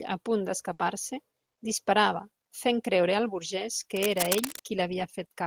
a punt d'escapar-se, disparava, fent creure al burgès que era ell qui l'havia fet